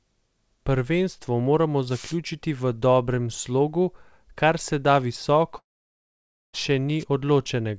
Prvenstvo moramo zaključiti v dobrem slogu, kar se da visoko, še ni odločenega.